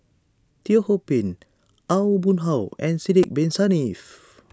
Teo Ho Pin Aw Boon Haw and Sidek Bin Saniff